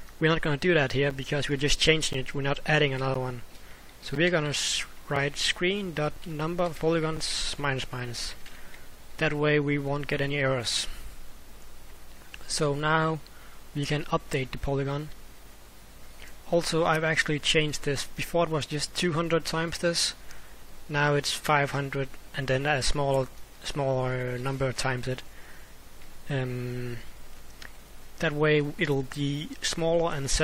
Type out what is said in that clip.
We're not gonna do that here because we're just changing it, we're not adding another one. So we're gonna write screen dot number of polygons minus minus. That way we won't get any errors. So now we can update the polygon. Also I've actually changed this. Before it was just 200 times this. Now it's 500 and then a smaller smaller number times it. Um, that way it'll be smaller and